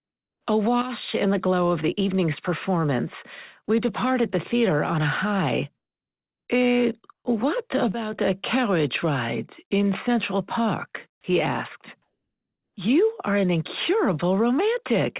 Awash in the glow of the evening's performance, we departed the theater on a high. Eh, what about a carriage ride in Central Park? he asked. You are an incurable romantic,